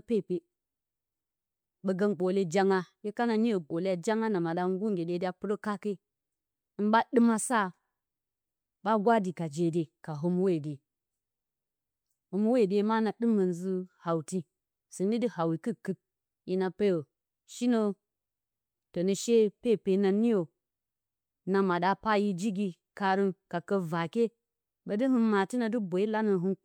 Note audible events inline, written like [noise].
pepe, ɓǝgǝn, ɓoole janga. ye kana niyo ɓoole a janga na maɗǝ a nggur nggyeɗye de a pɨrǝ kaake, hɨn ɓa ɗɨma sa ɓa gwa di ka je de, ka hǝmɨ hwode. Hǝmɨ hwode [unintelligible] na ɗɨmrǝn, nzǝ-hawti, sɨne dɨ hawi kɨr-kɨr. hina peyo. Shinǝ, tǝnǝ pepe a niyo, na maɗǝ a pa yǝ jigi karǝn ka kǝr vaakye. Ɓǝtɨ hɨn matɨnǝ dɨ bwee lanǝ hɨn